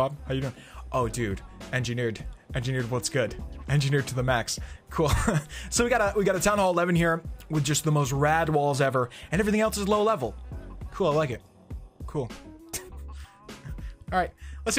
Bob? How you doing? Oh, dude, engineered, engineered what's good, engineered to the max. Cool. so we got a we got a town hall 11 here with just the most rad walls ever, and everything else is low level. Cool, I like it. Cool. All right, let's see